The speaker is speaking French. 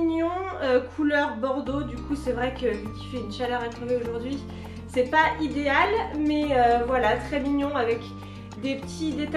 mignon, euh, couleur bordeaux, du coup c'est vrai que vu qu'il fait une chaleur incroyable aujourd'hui, c'est pas idéal, mais euh, voilà, très mignon avec des petits détails